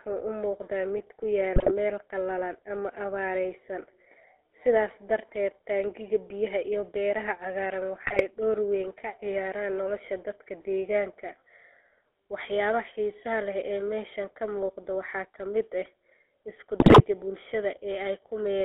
wuxuu umuuqda mid kuyaala meel qalalan ama abaareysan sidaas darteed taankiga biyaha iyo beeraha cagaaran wxee door weyn ka ciyaaran nolasha dadka deeganka waxa yaabaha xiisaha leh ee meeshan ka muuqda waxaa kamid eh isku deyda bulshada ee ay